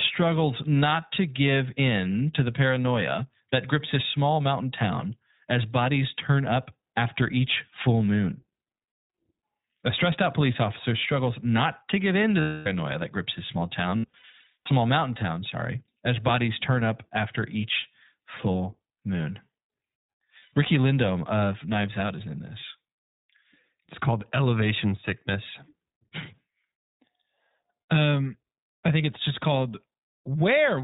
struggles not to give in to the paranoia that grips his small mountain town as bodies turn up after each full moon. A stressed out police officer struggles not to give in to paranoia that grips his small town, small mountain town, sorry, as bodies turn up after each full moon. Riki Lindhome of Knives Out is in this. It's called elevation sickness. um, I think it's just called